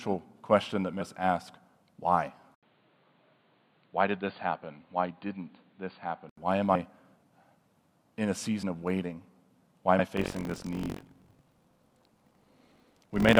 question that many us ask why? Why did this happen? Why didn't this happen? Why am I in a season of waiting? Why am I facing this need? We may